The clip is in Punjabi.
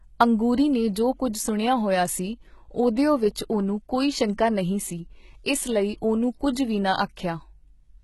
ਅੰਗੂਰੀ ਨੇ ਜੋ ਕੁੱਝ ਸੁਣਿਆ ਹੋਇਆ ਸੀ, ਉਹਦਿਓ ਵਿਚ ਉਹਨੂੰ ਕੋਈ ਸ਼ੰਕਾ ਨਹੀਂ ਸੀ, ਇਸ ਲਈ ਉਹਨੂੰ ਕੁੱਝ ਵੀ ਨਾ ਆਖਿਆ.